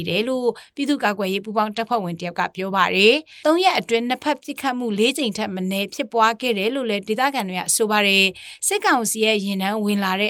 တယ်လို့ပြည်သူ့ကာကွယ်ရေးပူးပေါင်းတပ်ဖွဲ့ဝင်တယောက်ကပြောပါတယ်။၃ရက်အတွင်းနှစ်ဖက်ပစ်ခတ်မှု၄ကြိမ်ထက်မနည်းဖြစ်ပွားခဲ့တယ်လို့လဲဒေသခံတွေကဆိုပါတယ်။စစ်ကောင်စီရဲ့ရင်တန်းဝင်လာတဲ့